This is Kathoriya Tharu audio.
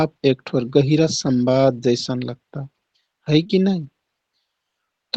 आप एकठोर गंहिरा समवाद जैसन लग्ता है कि नाइ?